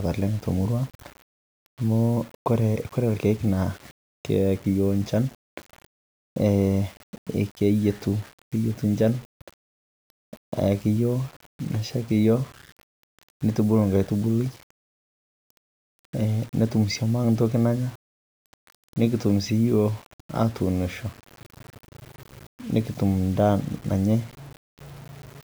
oleng' te murua. Amu kore ilkiek naa keaki iyiok enchan, keyietu enchan eyaki iyioki neshaiki iyiok neitubulu nkaitubului netum sioma entoki nanya, nekitum sii iyiok atuunsho nikitum endaa nanyai